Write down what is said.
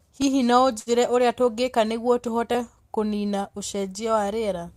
Hihi no ũnjĩĩre ũrĩa tũngĩka nĩguo tũhote kũniina ũcejia wa rĩera